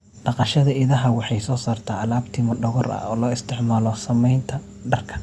Dhaqashada idaha waxay soo saartaa alaab timo dhogor ah oo loo isticmaalo samaynta dharka.